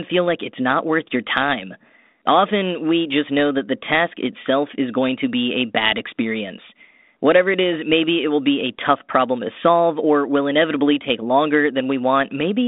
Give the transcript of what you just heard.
feel like it's not worth your time. Often we just know that the task itself is going to be a bad experience. Whatever it is, maybe it will be a tough problem to solve or will inevitably take longer than we want. Maybe